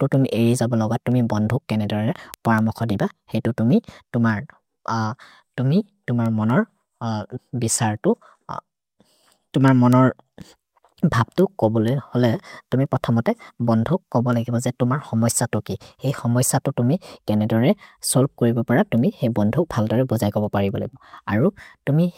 तु तुमि एरि जब लग, तुमि बन्धु छनद रे परमख दिब। हेतु तुमि, तुमर्, तुमि, तुमर् मनोर् विसर् तु, तुमर् मनोर् भप्तु कबुले। हले, तुमि पथमते बन्धु कबुले गिब जे, तुमर् हमैस तो कि? ही हमैस तो तुमि छनद रे सोल्क् कोइब पर तुमि ही बन्धु भल्दो रे बोजये कबो परि बोले। अरु, तुमि